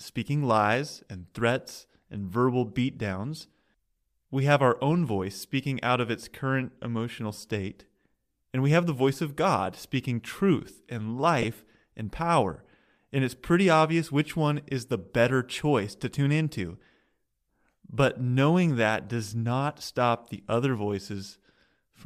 speaking lies and threats and verbal beatdowns. We have our own voice speaking out of its current emotional state. And we have the voice of God speaking truth and life and power. And it's pretty obvious which one is the better choice to tune into. But knowing that does not stop the other voices from